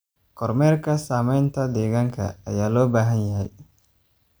Kormeerka saamaynta deegaanka ayaa loo baahan yahay.